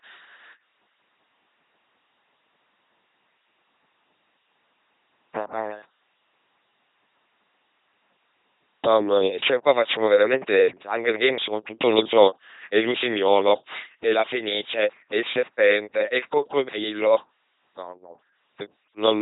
Ah, ah. Mamma mia, cioè qua facciamo veramente Hunger Games con tutto lo zoo, e l'usignolo, e la fenice, e il serpente, e il coccodrillo. No, no, per, non-